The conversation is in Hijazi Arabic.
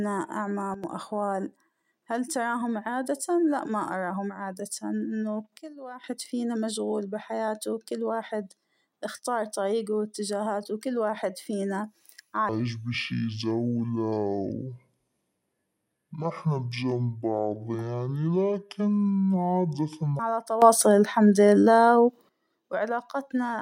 أبناء أعمام وأخوال ، هل تراهم عادةً لأ ما أراهم عادةً، لأنه كل واحد فينا مشغول بحياته كل واحد إختار طريقه وإتجاهاته ، وكل واحد فينا عايش بشى ذولة ما أحنا بجنب بعض يعنى ، لكن عادةً على تواصل الحمد لله ، وعلاقتنا